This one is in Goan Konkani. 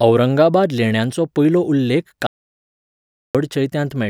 औरंगाबाद लेण्यांचो पयलो उल्लेख व्हड चैत्यांत मेळटा.